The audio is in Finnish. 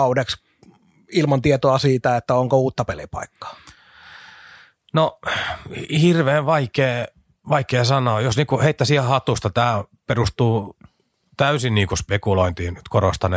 ilman tietoa siitä, että onko uutta pelipaikkaa. No hirveän vaikea, vaikea sanoa. Jos niinku heittäisi ihan hatusta, tämä perustuu täysin niinku spekulointiin. Nyt korostan,